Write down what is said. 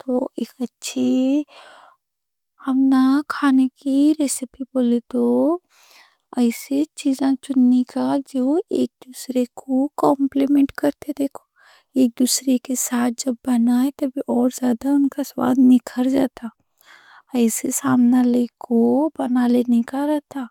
تو ایک اچھی ہمنا کھانے کی ریسپی بولے تو ایسے چیزیں چننے کا جو ایک دوسرے کو کمپلیمنٹ کرتے۔ دیکھو، ایک دوسرے کے ساتھ جب بنائے تب اور زیادہ اُن کا سواد نکھر جاتا۔ ایسے سامان لے کو بنا لے، نکھار رہتا۔